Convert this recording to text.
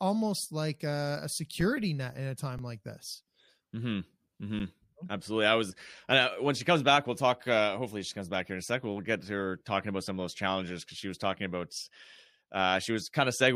almost like a, a security net in a time like this mm-hmm. Mm-hmm. mm-hmm. Absolutely. I was, uh, when she comes back, we'll talk. Uh, hopefully, she comes back here in a sec. We'll get to her talking about some of those challenges because she was talking about, uh, she was kind of